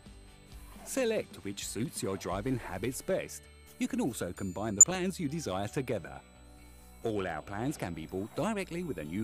Select which suits your driving habits best. You can also combine the plans you desire together. All our plans can be bought directly with a new